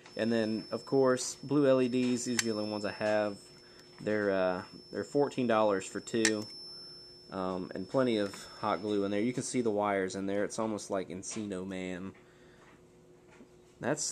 And then, of course, blue LEDs, these are the only ones I have. They're uh, they're fourteen dollars for two, um, and plenty of hot glue in there. You can see the wires in there. It's almost like Encino Man. That's